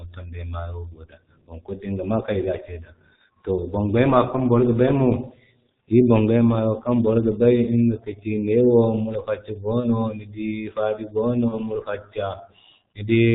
tonday maayo gonan da, wokulu dinga mayo kan iga ke da. To bongey ma kan boro ga bay mo iri bongey ma kan boro ga bay inga ka ci murfaca gono ni dii fadi gono murfaca ni dii